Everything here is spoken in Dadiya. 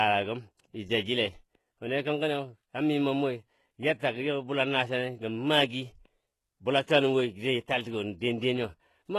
dala gə gəm ja jaji le wuni kənkəniyo a mi mamwoi yatag jengɔ bula nasanai gən maggi bula swano woi jə da tal təno nən dendən nyo